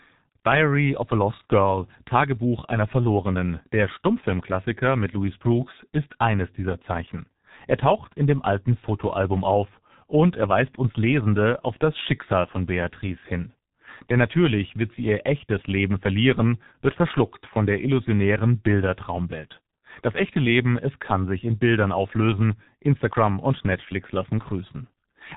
Diary of a Lost Girl, Tagebuch einer Verlorenen, der Stummfilmklassiker mit Louis Brooks, ist eines dieser Zeichen. Er taucht in dem alten Fotoalbum auf und er weist uns Lesende auf das Schicksal von Beatrice hin. Denn natürlich wird sie ihr echtes Leben verlieren, wird verschluckt von der illusionären Bildertraumwelt. Das echte Leben, es kann sich in Bildern auflösen. Instagram und Netflix lassen grüßen.